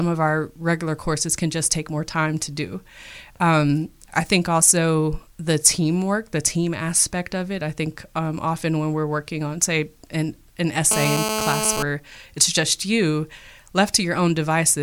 of our regular courses can just take more time to do. Um, I think also the teamwork, the team aspect of it. I think um, often when we're working on, say, an, an essay in class where it's just you, left to your own devices,